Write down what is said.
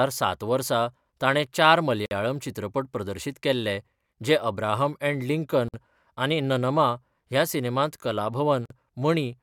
सात वर्सा ताणें चार मलयाळम चित्रपट प्रदर्शीत केल्ले, जे अब्राहम अँड लिंकन आनी ननमा ह्या सिनेमांत कलाभवन मणि